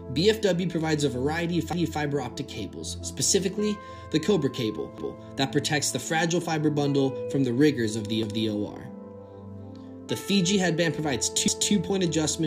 BFW provides a variety of fiber optic cables, specifically the Cobra cable, that protects the fragile fiber bundle from the rigors of the OR. The Fiji headband provides two-point adjustment with comfortable,